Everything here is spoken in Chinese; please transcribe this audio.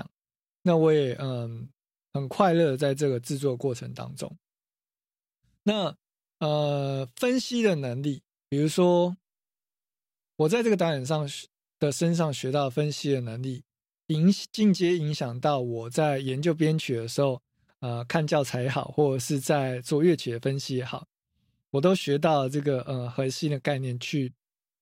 那我也嗯很快乐在这个制作过程当中。那呃，分析的能力，比如说，我在这个导演上的身上学到分析的能力，影进阶影响到我在研究编曲的时候，呃，看教材也好，或者是在做乐曲的分析也好，我都学到了这个呃核心的概念去